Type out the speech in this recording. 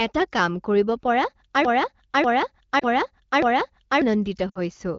এটা কাম কৰিব আৰু আনন্দিত হৈছোঁ।